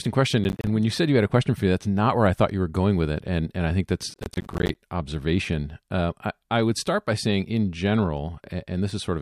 question. And, and when you said you had a question for me, that's not where I thought you were going with it. And and I think that's that's a great observation. Uh, I, I would start by saying, in general, and this is sort of